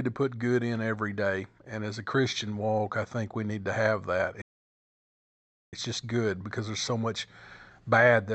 to put good in every day, and as a Christian walk, I think we need to have that. It's just good because there's so much bad that